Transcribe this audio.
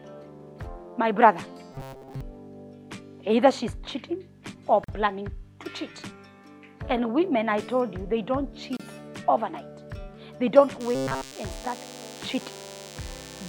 My brother, either she's cheating or planning to cheat. And women, I told you, they don't cheat overnight. They don't wake up and start cheating.